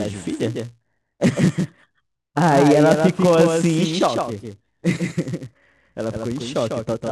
de filha? Aí ela ficou assim, em choque. Ela ficou em choque